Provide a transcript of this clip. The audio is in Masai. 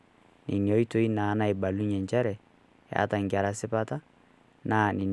oitoi naa naibalunye nchere eata inkera esipata naa nena